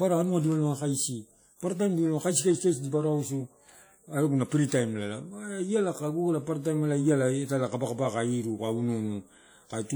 papara anu dipalama kaisi, paparataim dipalama kaisi kaisi kaisi dipa arausu ela aguna free time la eh ma. Iala kakagogore are paparataim ela iala ita kabakaba kai